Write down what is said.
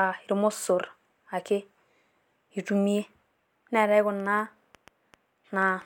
irmosor ake itumie neetae kuna